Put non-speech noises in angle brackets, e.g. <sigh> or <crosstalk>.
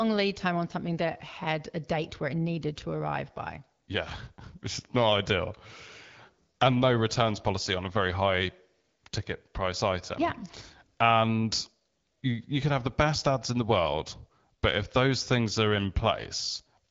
lead time on something that had a date where it needed to arrive by. Yeah, <laughs> which is not ideal and no returns policy on a very high ticket price item. Yeah. And you, you could have the best ads in the world, but if those things are in place,